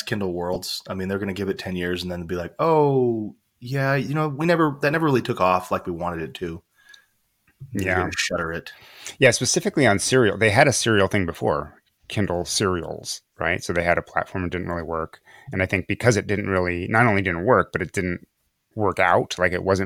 Kindle Worlds. I mean, they're going to give it 10 years and then be like, oh, yeah, you know, we never, that never really took off like we wanted it to yeah shutter it yeah specifically on serial they had a serial thing before kindle serials right so they had a platform that didn't really work and i think because it didn't really not only didn't work but it didn't work out like it wasn't